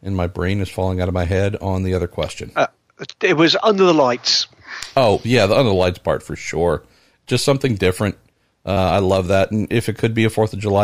and my brain is falling out of my head on the other question. Uh, it was under the lights. Oh yeah, the under the lights part for sure just something different. Uh, I love that. And if it could be a Fourth of July